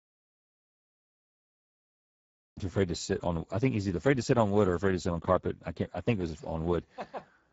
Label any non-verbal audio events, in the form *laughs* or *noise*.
was afraid to sit on. I think he's either afraid to sit on wood or afraid to sit on carpet. I can't. I think it was on wood. *laughs*